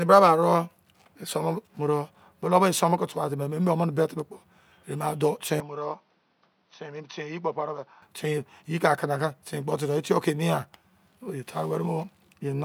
baro bulou bu isumu ke tuwa timi me me emene be tebe kpo e mu a do ten mo ro ten ye ten kpo pai daba eka ka na ka tuwa ke emi ye tare were mo ye